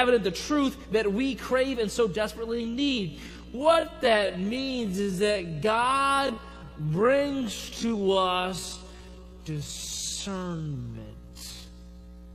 evident the truth that we crave and so desperately need. What that means is that God brings to us discernment.